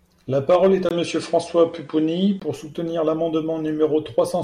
La parole est à Monsieur François Pupponi, pour soutenir l’amendement numéro trois cent